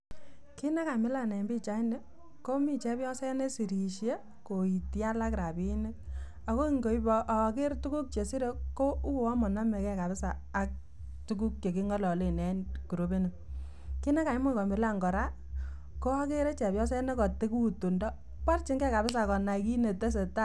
kit nekamilan en pichaini komii chepyoset nesirishe koiti alak rabinik ako ikobo oker tukuk chesire ko uwon monome gee kabisa ak tukuk chekingololen en korubit nii, kit ne kaimuch komilan koraa oker chepyoset nekoti kotundo porchin gee kabisa konai kit netesetai